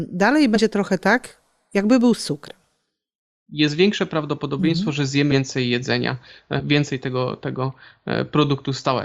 dalej będzie trochę tak, jakby był cukrem jest większe prawdopodobieństwo, mhm. że zjemy więcej jedzenia, e, więcej tego, tego e, produktu stałego.